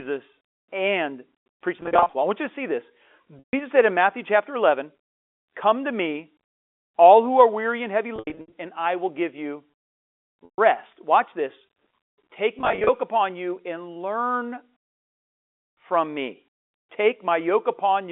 Jesus and preaching the gospel. I want you to see this. Jesus said in Matthew chapter 11, Come to me, all who are weary and heavy laden, and I will give you rest. Watch this. Take my yoke upon you and learn from me. Take my yoke upon